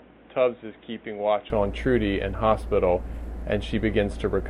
Tubbs is keeping watch on Trudy in hospital, and she begins to